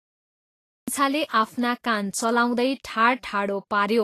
कान्छाले आफ्ना कान चलाउँदै ठाडठाडो पाऱ्यो।